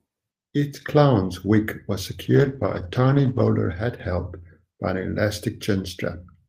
Each clown's wig was secured by a tiny bowler hat held by an elastic chin-strap.